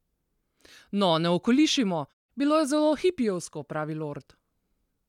No, ne okolišimo: "Bilo je zelo hipijevsko," pravi Lord.